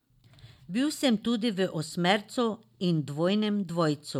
Bil sem tudi v osmercu in dvojnem dvojcu.